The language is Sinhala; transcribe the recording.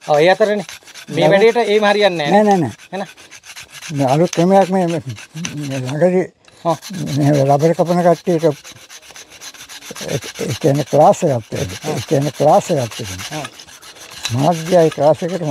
ඔය අතරනේ. මේ වැඩේට ඒම හරියන්නේ නැහැ. නෑ නෑ නෑ. නේද? අලුත් ක්‍රමයක් මේ ළඟදී ඔව් මේ රබර් කපන කට්ටියට ඒ කියන්නේ ක්ලාස් එකක් තිබුණා. මාධ්‍යයි කාසකට ම